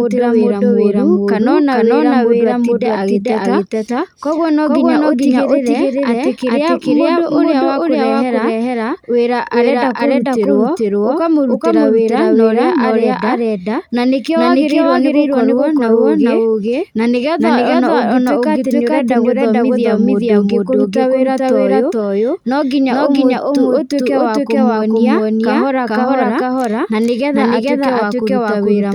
kũrutĩra mũndũ wĩra mũru, kana ona wĩra mũndũ atinde agĩteta, koguo nonginya ũtigĩrĩre atĩ kĩrĩa mũndũ ũrĩa wakũrehera, wĩra arenda kũrutĩrwo, ũkamũrutĩra wĩra na ũrĩa arenda, na nĩkĩo wagĩrĩirwo gũkorwo na ũgĩ, na nĩgetha ona ũngĩtuĩka atĩ nĩũrenda gũthomithia mũndũ ũngĩ kũruta wĩra ta ũyũ, nonginya ũmũtũ ũtuĩke wa kũmwonia kahora kahora, na nĩgetha atuĩke wa kũruta